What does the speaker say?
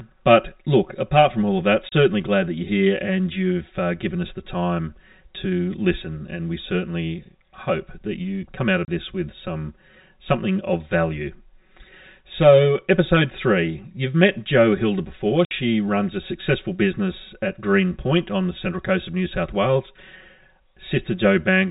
But look, apart from all of that, certainly glad that you're here and you've uh, given us the time to listen, and we certainly hope that you come out of this with some something of value. So, episode three. You've met Joe Hilda before. She runs a successful business at Greenpoint on the central coast of New South Wales, Sister Joe